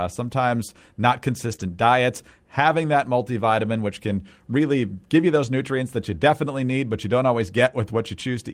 sometimes not consistent diets, having that multivitamin, which can really give you those nutrients that you definitely need, but you don't always get with what you choose to